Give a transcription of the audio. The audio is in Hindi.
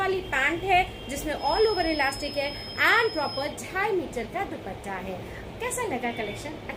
वाली पैंट है जिसमें ऑल ओवर इलास्टिक है एंड प्रॉपर ढाई मीटर का दुपट्टा है कैसा लगा कलेक्शन